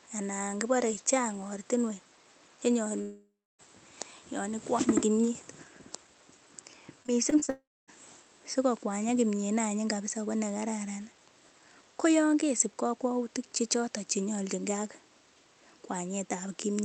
anan kibore chang ortinwek chenyolu yon ikwonye komiet missing dikokwanyak imiet neanyiny kabisa ko nekararan koyon kesip kokwoutik chenyolu kotinyngee ak kwanyetab kimiet,